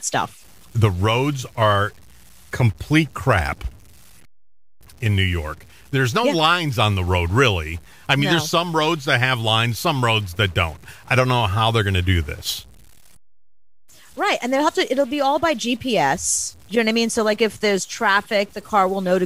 stuff. The roads are complete crap in New York. There's no yeah. lines on the road, really. I mean, no. there's some roads that have lines, some roads that don't. I don't know how they're going to do this. Right. And they'll have to, it'll be all by GPS. You know what I mean? So, like, if there's traffic, the car will know to